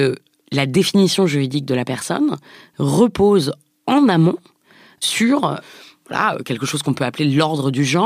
que la définition juridique de la personne repose en amont sur quelque chose qu'on peut appeler l'ordre du genre,